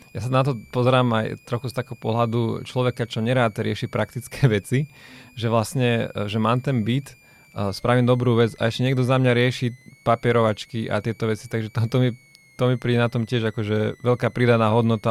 Ja sa na to pozerám aj trochu z takého pohľadu človeka, čo nerád rieši praktické veci, že vlastne, že mám ten byt, spravím dobrú vec a ešte niekto za mňa rieši papierovačky a tieto veci, takže toto mi to mi príde na tom tiež akože veľká pridaná hodnota,